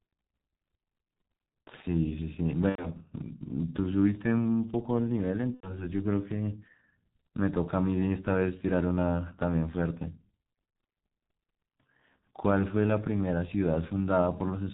Sí, sí, sí. Bueno, mm, tú subiste un poco el nivel, entonces yo creo que me toca a mí sí esta vez tirar una también fuerte. ¿Cuál fue la primera ciudad fundada por los